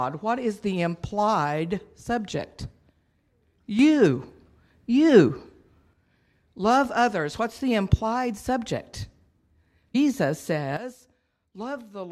What is the implied subject? You. You. Love others. What's the implied subject? Jesus says, Love the